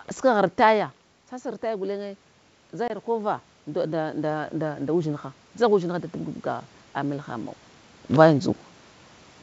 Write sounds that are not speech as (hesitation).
sukwagha retire, sasa retire gulenye dzagiv kova (hesitation) udzinha, dzagha udzinha tukub ga melhamawa, vaya ndzuk,